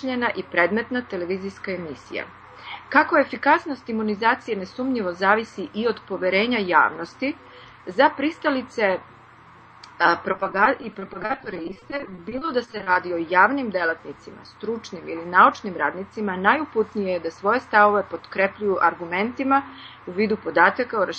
i predmetna televizijska emisija. Kako efikasnost imunizacije nesumnjivo zavisi i od poverenja javnosti, za pristalice propaga i propagatore iste, bilo da se radi o javnim delatnicima, stručnim ili naučnim radnicima, najuputnije je da svoje stavove potkrepljuju argumentima u vidu podataka o